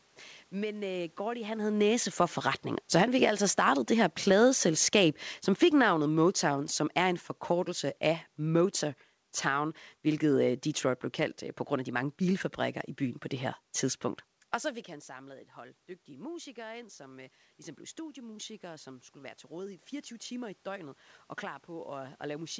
Men øh, Gordy, han havde næse for forretning, så han fik altså startet det her pladeselskab, som fik navnet Motown, som er en forkortelse af Motor Town, hvilket øh, Detroit blev kaldt øh, på grund af de mange bilfabrikker i byen på det her tidspunkt. Og så fik han samlet et hold dygtige musikere ind, som øh, ligesom blev studiemusikere, som skulle være til rådighed 24 timer i døgnet og klar på at, at lave musik